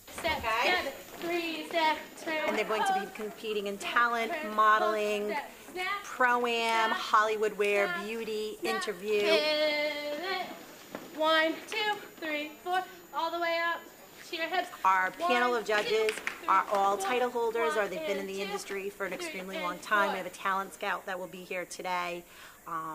Step, okay? step, three, step, two. And they're going to be oh. competing in talent, modeling, pro-am, Hollywood wear, beauty, snap, interview. Pivot. One, two, three, four, all the way up to your hips. Our one, panel of judges two, three, are all four, title holders or they've been in the two, industry for an extremely long time. Four. We have a talent scout that will be here today um,